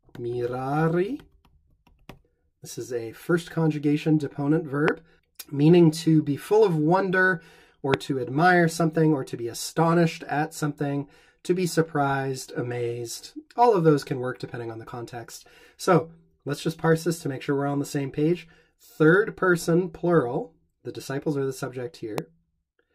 mirari. This is a first conjugation deponent verb, meaning to be full of wonder or to admire something or to be astonished at something to be surprised, amazed. All of those can work depending on the context. So let's just parse this to make sure we're on the same page. Third person, plural, the disciples are the subject here.